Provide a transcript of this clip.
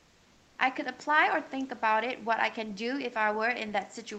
I could apply or think about what I can do if I were in that